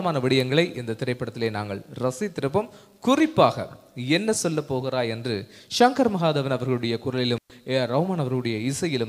விடயங்களை இந்த திரைப்படத்திலே நாங்கள் ரசித்திருப்போம் குறிப்பாக என்ன சொல்ல போகிறாய் என்று சங்கர் மகாதவன் அவர்களுடைய குரலிலும் ஏ ரவுமன் அவர்களுடைய இசையிலும்